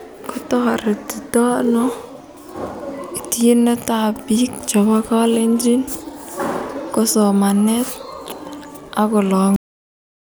kitoretitono ityinet ab biik chebo kalenjin kosomane ak kolongunen